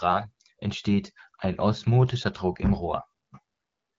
Membran entsteht ein osmotischer Druck im Rohr.